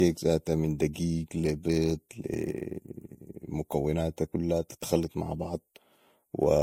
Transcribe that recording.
زاتو من دقيق لي بيض لي مكوناتا كلها تتخلط مع بعضها و